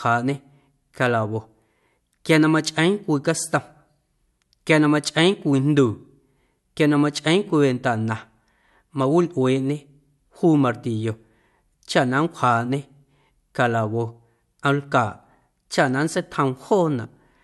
macjaaꞌñe calawo quia na machꞌeeⁿ cwii castom, quia na machꞌeeⁿ cwii jnduu, quia na machꞌeeⁿ cwii ventana mawilꞌueeꞌñe juu martillo chaꞌ na nncwjaaꞌñe calawo nꞌoomlcaaꞌ chaꞌ na nntseitjoom joonaꞌ